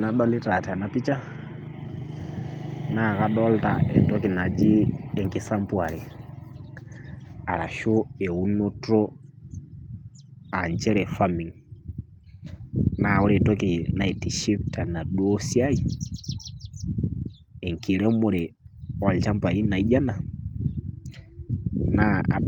nadolita tena pisha, naa kadolita entoki naji enkisambuare arashu eunoto ashu farming . Naa ore entoki naitiship tenaduo siai, enkiremore olchamba naijo ena, naa